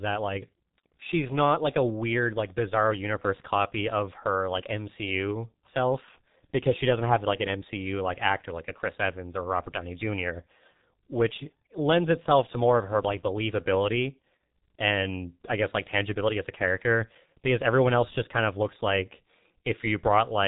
that like she's not like a weird like bizarre universe copy of her like MCU self because she doesn't have like an MCU like actor like a Chris Evans or Robert Downey Jr. Which lends itself to more of her like believability and I guess like tangibility as a character because everyone else just kind of looks like if you brought